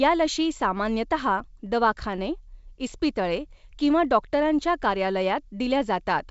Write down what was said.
या लशी सामान्यतः दवाखाने, इस्पितळे किंवा डाॅक्टरांच्या कार्यालयांत दिल्या जातात.